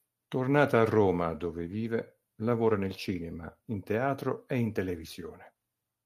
Tornata a Roma, dove vive, lavora nel cinema, in teatro e in televisione.